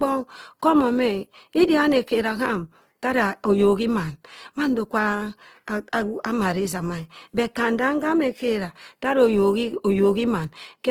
Họmomi e. Idi họ ana etera aham, tara oyok iman mando kwa ama rei isama e. But ham damm ngham etera tara oyok iman. Khe